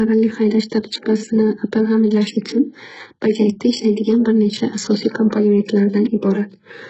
samarali haydash tajribasini ta'minlash uchun birgalikda ishlaydigan bir necha asosiy kompanimentlardan iborat,